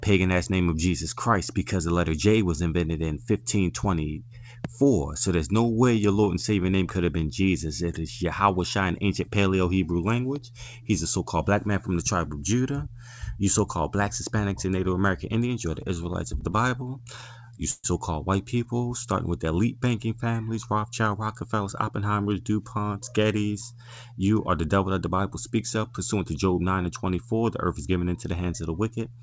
pagan ass name of Jesus Christ because the letter J was invented in 1520 4. So there's no way your Lord and Savior name could have been Jesus. It is Yahweh Shai in ancient Paleo Hebrew language. He's a so called black man from the tribe of Judah. You so called blacks, Hispanics, and Native American Indians, you're the Israelites of the Bible. You so called white people, starting with the elite banking families, Rothschild, Rockefellers, Oppenheimers, DuPonts, Gettys. You are the devil that the Bible speaks of, pursuant to Job 9 and 24. The earth is given into the hands of the wicked.